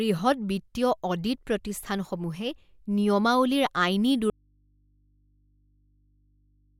বৃহৎ বিত্তীয় অডিট প্ৰতিষ্ঠানসমূহে নিয়মাৱলীৰ আইনী